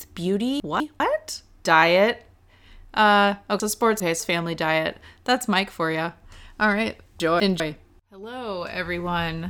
beauty. What? Diet. Uh, okay, so sports, family, diet. That's Mike for you. All right, enjoy. Hello, everyone.